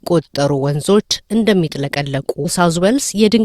የሚቆጠሩ ወንዞች እንደሚጥለቀለቁ ሳውዝ ዌልስ